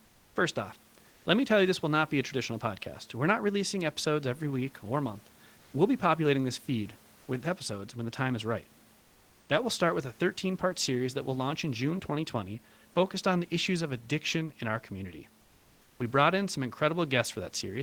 First off, let me tell you this will not be a traditional podcast. We're not releasing episodes every week or month. We'll be populating this feed with episodes when the time is right. That will start with a 13 part series that will launch in June 2020, focused on the issues of addiction in our community. We brought in some incredible guests for that series,